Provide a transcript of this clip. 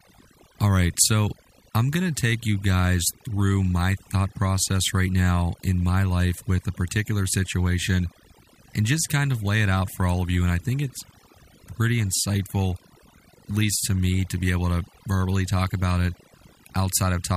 All right, so I'm going to take you guys through my thought process right now in my life with a particular situation and just kind of lay it out for all of you. And I think it's pretty insightful, at least to me, to be able to verbally talk about it outside of